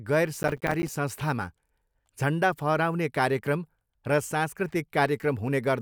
गैरसरकारी संस्थामा झन्डा फहराउने कार्यक्रम र सांस्कृतिक कार्यक्रम हुने